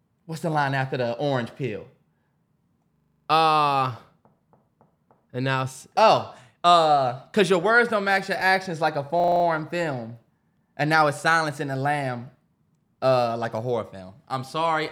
what's the line after the orange peel? Uh, and now, oh, uh, cause your words don't match your actions like a foreign film, and now it's silencing the lamb, uh, like a horror film. I'm sorry,